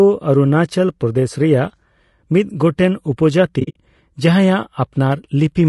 ᱚᱨᱩᱱᱟᱪᱚᱞ ᱯᱨᱚᱫᱮᱥ ᱨᱮᱭᱟᱜ ᱢᱤᱫ ᱜᱚᱴᱮᱱ ᱩᱯᱚᱡᱟᱹᱛᱤ ᱡᱟᱦᱟᱸᱭᱟᱜ ᱟᱯᱱᱟᱨ ᱞᱤᱯᱤ